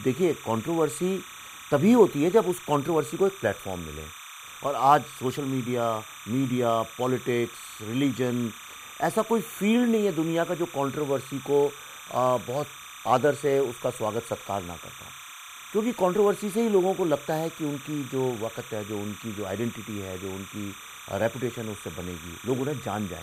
देखिए कंट्रोवर्सी तभी होती है जब उस कंट्रोवर्सी को एक प्लेटफॉर्म मिले और आज social media media politics religion ऐसा कोई फील्ड नहीं है दुनिया का जो कंट्रोवर्सी को आ, बहुत आदर से उसका स्वागत सत्कार ना करता हूँ क्योंकि कंट्रोवर्सी से ही लोगों को लगता है कि उनकी जो वक़्त है जो उनकी जो आइडेंटिटी है जो उनकी रेपुटेशन उससे बनेगी लोग उन्हें जान